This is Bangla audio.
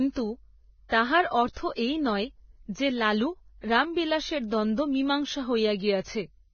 কিন্ত্ত তাহার, অর্থ এই নয়, যে লালু রামবিলাসের দ্বন্দ্ব মীমাংসা হইয়া গিয়াছে